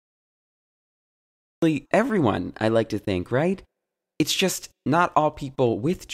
honestly everyone, I like to think, right? It's just not all people with